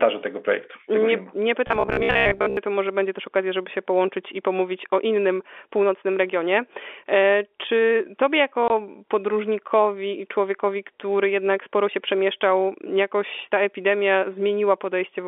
tego projektu. Tego nie, nie, pytam o premierę, jak będzie, to może będzie też okazja, żeby się połączyć i pomówić o innym północnym regionie. E, czy tobie jako podróżnikowi i człowiekowi, który jednak sporo się przemieszczał, jakoś ta epidemia zmieniła podejście w